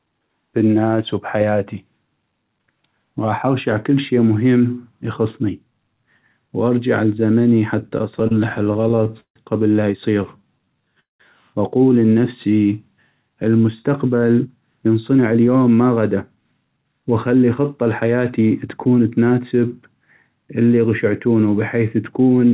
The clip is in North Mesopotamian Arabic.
بالناس و بحياتي ، غاح اغشع كلشي مهم يخصني وارجع ال زمني حتى اصلح الغلط قبل لا يصيغ واقول لنفسي "المستقبل ينصنع اليوم ما غدا" ، واخلي خطة لحياتي تكون تناسب اللي غشعتونو بحيث تكون